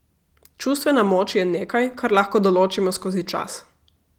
Čustvena moč je nekaj, kar lahko določimo skozi čas.